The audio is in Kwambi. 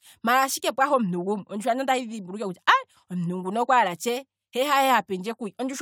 maala sha ike ngweye wa hipo ike, otahi dhimbulula ike kutya ai omuntu nguno okwaala tshee he hahe hapendje okulya, ondjushwa